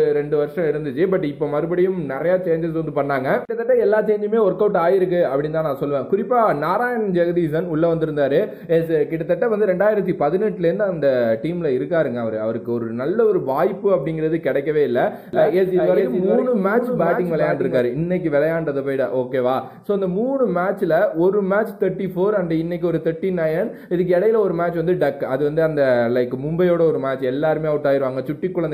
ரெண்டு வருஷம் இருந்துச்சு பட் இப்போ மறுபடியும் நிறையா சேஞ்சஸ் வந்து பண்ணாங்க கிட்டத்தட்ட எல்லா சேஞ்சுமே ஒர்க் அவுட் ஆயிருக்கு அப்படின்னு தான் நான் சொல்லுவேன் குறிப்பாக நாராயண் ஜெகதீசன் உள்ளே வந்திருந்தார் கிட்டத்தட்ட வந்து ரெண்டாயிரத்தி பதினெட்டுலேருந்து அந்த டீமில் இருக்காருங்க அவர் அவருக்கு ஒரு நல்ல ஒரு வாய்ப்பு அப்படிங்கிறது கிடைக்கவே இல்லை எஸ் இது வரைக்கும் மூணு மேட்ச் பேட்டிங் விளையாண்டுருக்காரு இன்னைக்கு விளையாண்டதை போயிட ஓகேவா ஸோ அந்த மூணு மேட்ச்சில் ஒரு மேட்ச் தேர்ட்டி ஃபோர் அண்ட் இன்னைக்கு ஒரு தேர்ட்டி நைன் இதுக்கு இதுக்கு இடையில ஒரு மேட்ச் வந்து டக் அது வந்து அந்த லைக் மும்பையோட ஒரு மேட்ச் எல்லாருமே அவுட் ஆயிடுவாங்க சுட்டி குழந்தை